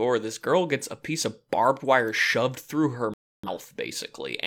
gore, this girl gets a piece of barbed wire shoved through her mouth, basically,